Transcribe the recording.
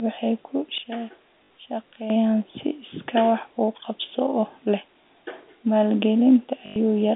waxay ku shaqeeyaan si iskaa wax u qabso ah oo leh maalgelinta ugu yar